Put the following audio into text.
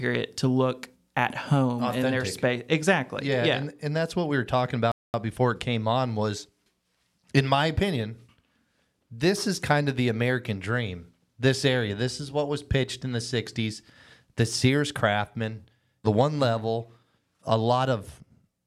period to look at home Authentic. in their space. Exactly. Yeah, yeah. And, and that's what we were talking about before it came on was, in my opinion, this is kind of the American dream. This area, this is what was pitched in the '60s, the Sears Craftsman, the one level, a lot of